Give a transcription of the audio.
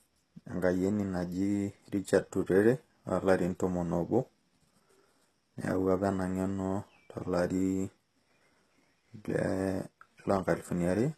Enkayieni naji Richard Turere, olarin tomon obo, eewua apa ena ng'eno tolari pe lonkalifuni are